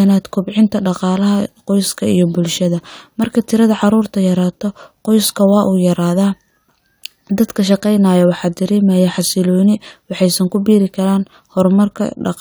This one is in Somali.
shanad kobcinta daqaalaha qoyska iyo bulshada, marka tiradha caruurta yaato qoysku waa uu yaraadha dadka shaqynaya waxa daremaya xasilooni waxeysan kubiri Karan hormarka